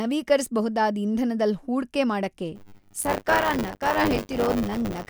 ನವೀಕರಿಸ್ಬಹುದಾದ್ ಇಂಧನದಲ್ ಹೂಡ್ಕೆ ಮಾಡಕ್ಕೆ ಸರ್ಕಾರ ನಕಾರ ಹೇಳ್ತಿರೋದು ನಂಗ್‌